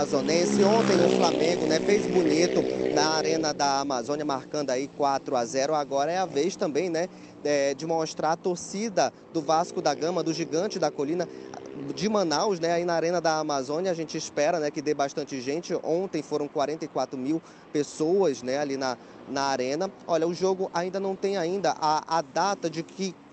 amazonense. Ontem o Flamengo, né, fez bonito na Arena da Amazônia, marcando aí 4 a 0. Agora é a vez também, né, é, de mostrar a torcida do Vasco da Gama, do Gigante da Colina, de Manaus, né, aí na Arena da Amazônia, a gente espera né, que dê bastante gente. Ontem foram 44 mil pessoas né, ali na, na arena. Olha, o jogo ainda não tem ainda a, a data de que